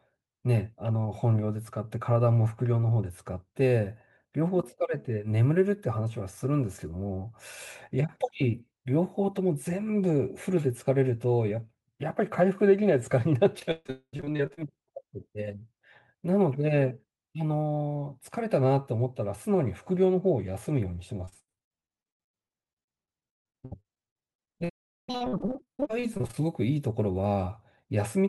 ね、あの、本領で使って、体も副領の方で使って、両方疲れて眠れるって話はするんですけども、やっぱり、両方とも全部フルで疲れると、や、やっぱり回復できない疲れになっちゃうって自分でやってみて思ってて、なので、あのー疲れたなって思ったら、素直に副業の方を休むようにしてます。もうで、まあ、ウーバーイーツのすごくいいところは、休み